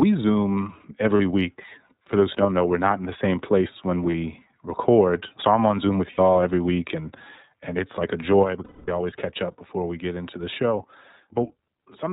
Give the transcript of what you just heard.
we Zoom every week for those who don't know, we're not in the same place when we record. So I'm on Zoom with y'all every week and and it's like a joy because always catch up before we get into the show. But something